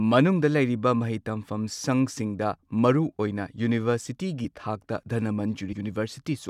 ꯃꯅꯨꯡꯗ ꯂꯩꯔꯤꯕ ꯃꯍꯩ ꯇꯝꯐꯝꯁꯪꯁꯤꯡꯗ ꯃꯔꯨꯑꯣꯏꯅ ꯌꯨꯅꯤꯚꯔꯁꯤꯇꯤꯒꯤ ꯊꯥꯛꯇ ꯙꯅꯃꯟꯖꯨꯔꯤ ꯌꯨꯅꯤꯚꯔꯁꯤꯇꯤ ꯁꯨ